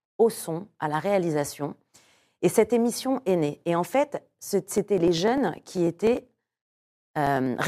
au son, à la réalisation. Et cette émission est née. Et en fait, c'était les jeunes qui étaient euh,